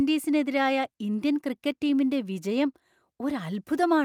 ഇൻഡീസിനെതിരായ Indian cricket ടീമിന്‍റെ വിജയം ഒരു അത്ഭുതമാണ്.